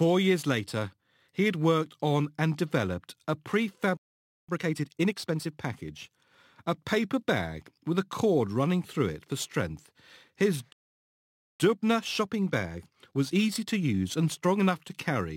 Four years later, he had worked on and developed a prefabricated inexpensive package, a paper bag with a cord running through it for strength, his Deubener shopping bag was easy to use and strong enough to carry